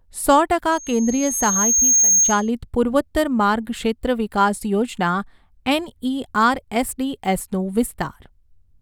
સો ટકા કેન્દ્રીય સહાયથી સંચાલિત પૂર્વોત્તર માર્ગ ક્ષેત્ર વિકાસ યોજના એનઈઆરએસડીએસ નો વિસ્તાર.